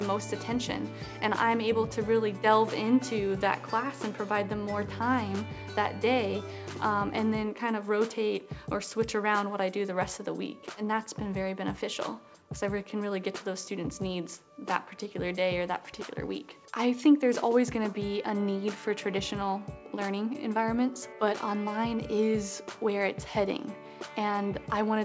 most attention, and I'm able to really delve into that class and provide them more time that day um, and then kind of rotate or switch around what I do the rest of the week. And that's been very beneficial because I can really get to those students' needs that particular day or that particular week. I think there's always gonna be a need for traditional learning environments, but online is where it's heading. And I wanted